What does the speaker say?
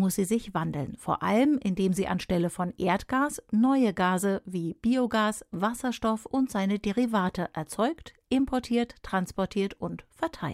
muss sie sich wandeln, vor allem indem sie anstelle von Erdgas neue Gase wie Biogas, Wasserstoff und seine Derivate erzeugt, importiert, transportiert und verteilt.